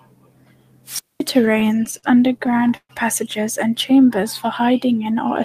Souterrains, underground passages and chambers for hiding in or